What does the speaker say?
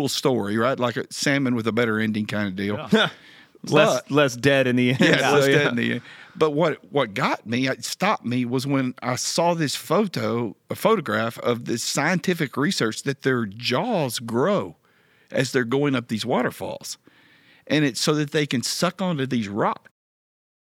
story, right? Like a salmon with a better ending kind of deal. Yeah. less but, less dead in the end. Yeah, so, less yeah. dead in the end. But what what got me, it uh, stopped me, was when I saw this photo, a photograph of this scientific research that their jaws grow as they're going up these waterfalls, and it's so that they can suck onto these rocks and